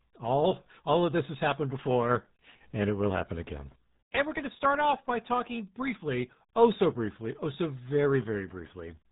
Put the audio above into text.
All all of this has happened before, and it will happen again. And we're going to start off by talking briefly, oh so briefly, oh so very very briefly,